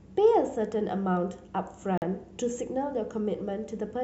pay a certain amount upfront to signal your commitment to the